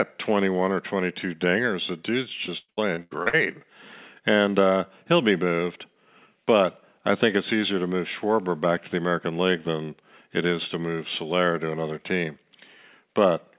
got 21 or 22 dingers. The dude's just playing great. And uh, he'll be moved. But I think it's easier to move Schwarber back to the American League than it is to move Soler to another team. But